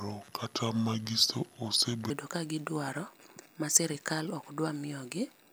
kata ma sebedo ka gi dwaro ma sirkal ok dwar miyo gi.